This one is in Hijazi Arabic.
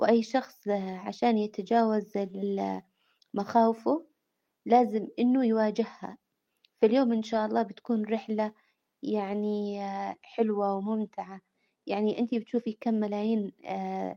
وأي شخص له عشان يتجاوز ال مخاوفه لازم إنه يواجهها، فاليوم إن شاء الله بتكون رحلة يعني حلوة وممتعة، يعني إنتي بتشوفي كم ملايين